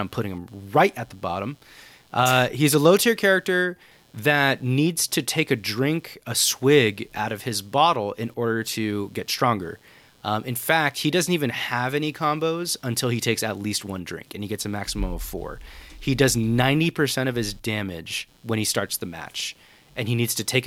I'm putting him right at the bottom. Uh, he's a low tier character that needs to take a drink, a swig out of his bottle in order to get stronger. Um, in fact, he doesn't even have any combos until he takes at least one drink, and he gets a maximum of four. He does 90% of his damage when he starts the match, and he needs to take